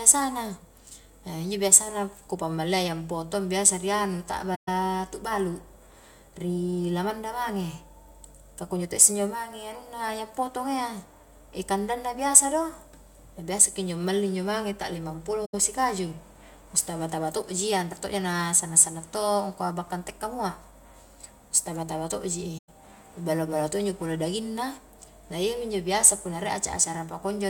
biasana, injo biasana ku pammaliang ayam potong biasa ri anu tabbala tu balu, ri lamanda mange ka kunjo to isse injo mange anunna ayam potonga iya, kandangna biasa do, biasa kinjo malli injo mage ta lima pulo sikaju, sitaba-taba tojji iya nare to ja na sanna-sanna to angkua bakka nte kamua, sitaba-taba tojji, balo-ballo to injo pole dagingna, na iya mi injo biasa punna rie acara-acara pakunjo